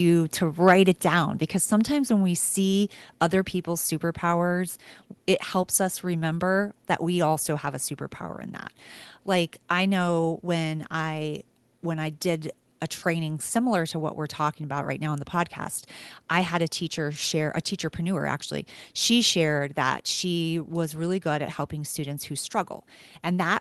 you to write it down because sometimes when we see other people's superpowers it helps us remember that we also have a superpower in that like i know when i when i did a training similar to what we're talking about right now in the podcast. I had a teacher share, a teacherpreneur actually. She shared that she was really good at helping students who struggle. And that